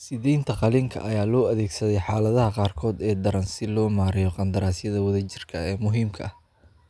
Siideynta qaliinka ayaa loo adeegsaday xaaladaha qaarkood ee daran si loo maareeyo qandaraasyada wadajirka ah ee muhiimka ah.